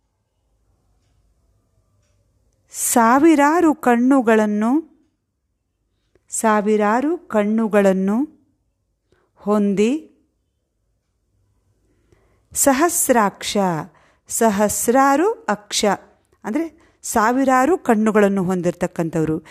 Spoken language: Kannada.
ಸಾವಿರಾರು ಕಣ್ಣುಗಳನ್ನು ಸಾವಿರಾರು ಕಣ್ಣುಗಳನ್ನು ಹೊಂದಿ ಸಹಸ್ರಾಕ್ಷ ಸಹಸ್ರಾರು ಅಕ್ಷ ಅಂದರೆ ಸಾವಿರಾರು ಕಣ್ಣುಗಳನ್ನು ಹೊಂದಿರತಕ್ಕಂಥವರು